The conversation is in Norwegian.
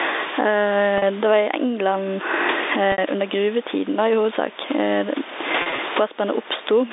Det var i England under gruvetiden, da, i hovedsak, den brassbandet oppstod.